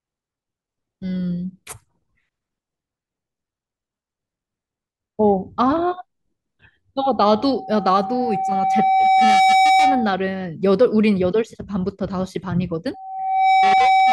음, 어, 아, 너, 나도, 야, 나도 있잖아. 재, 그냥 재택 가는 날은, 여덟, 우린 8시 반부터 5시 반이거든? 8시